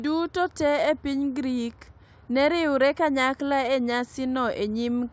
duto te e piny Grik ne riwre kanyakla e nyasi no e nyim